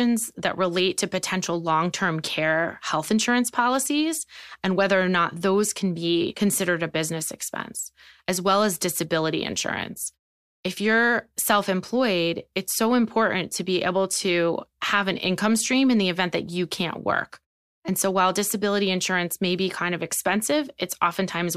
that relate to potential long term care health insurance policies and whether or not those can be considered a business expense, as well as disability insurance. If you're self employed, it's so important to be able to have an income stream in the event that you can't work. And so while disability insurance may be kind of expensive, it's oftentimes